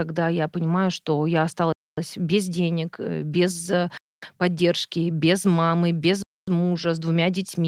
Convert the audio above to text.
когда я понимаю, что я осталась без денег, э, без э, поддержки, без мамы, без мужа, с двумя детьми.